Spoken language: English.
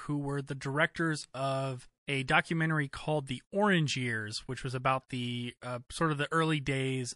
who were the directors of a documentary called The Orange Years, which was about the uh, sort of the early days